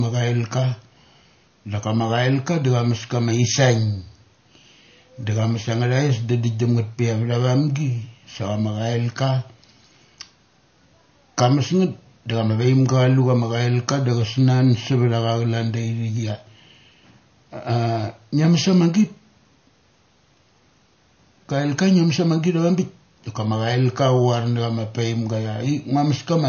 chailka da kams cailka da cha mes kama aisang. Da cha mes angngathais da dik dum ngeth peia avamgi sa chama chaika kamesngeth da chama vaimga chalu chama cailka da cha snun suvathana clan da ithik ia, a ma ngia mus ama git? Kail ka ngia mes amagit avang bik. Dak akam cailka chuvar na chama paimga ia aik nguames kama